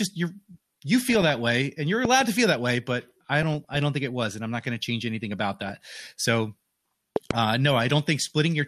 just you're you feel that way and you're allowed to feel that way but i don't i don't think it was and i'm not going to change anything about that so uh, no, I don't think splitting your